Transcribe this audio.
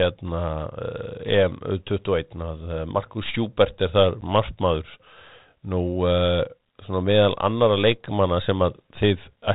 hérna eh, EM 21 að eh, Markus Schubert er þar margmaður nú eh, svona meðal annara leikmanna sem að þið